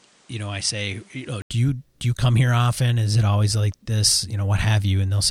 you know, I say, "You know, do you do you come here often? Is it always like this? You know, what have you?" And they'll